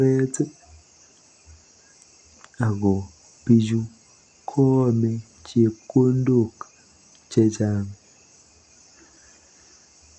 imbaret tii ako bichu ko ome chepkondok chechang